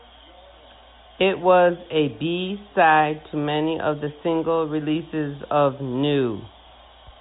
It was a B-side to many of the single releases of "New".